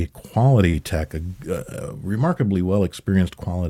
quality tech, a, a uh, remarkably well experienced quality